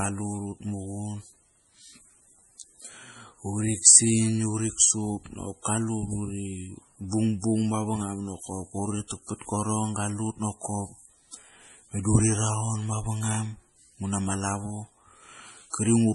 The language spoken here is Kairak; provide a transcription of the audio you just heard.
kaliut ut muqun. Uri san, uri tsup, nop. Kaluturi bungbung mavangam nakop qoir uri tak pat gorong. Kalut nokop. Meda uri raon mavangam nguna ma lavo. Kiri ngu